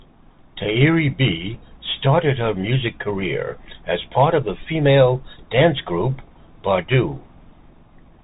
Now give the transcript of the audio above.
Tairrie B started her music career as part of the female dance group Bardeux.